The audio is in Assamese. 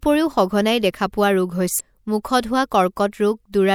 উপৰিও সঘনাই দেখাপোৱা ৰোগ হৈছে মুখত হোৱা কৰ্কট ৰোগ